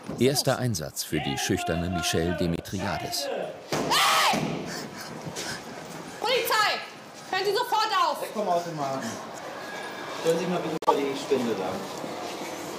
Erster Einsatz für die schüchterne Michelle Demetriades. Hey! Polizei! Hören Sie sofort auf! Ich komme aus dem Magen. Stellen Sie mal bitte die Spinde da.